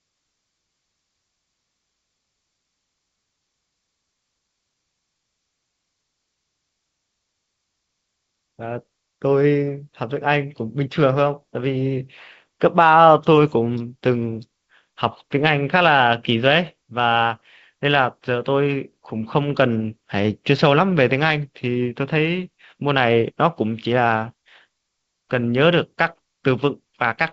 Ờ, tôi học tiếng Anh cũng bình thường thôi không? Tại vì cấp 3 tôi cũng từng học tiếng Anh khá là kỳ rồi ấy. Và nên là giờ tôi cũng không cần phải chuyên sâu lắm về tiếng Anh thì tôi thấy môn này nó cũng chỉ là cần nhớ được các từ vựng và các